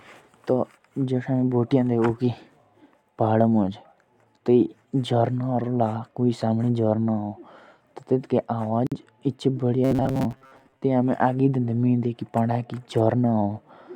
आमुक अच्छे अच्छे नजरें देखुने। और एक झरना देखुनक तोई आमे जॉर्ने